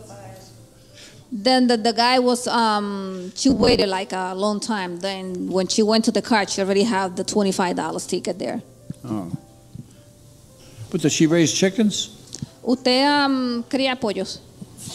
Then the, the guy was, um, she waited like a long time. Then when she went to the car, she already had the $25 ticket there. Oh. But does she raise chickens? ¿Usted um, cría pollos?